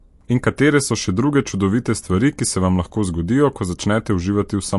In katere so še druge čudovite stvari, ki se vam lahko zgodijo, ko začnete uživati v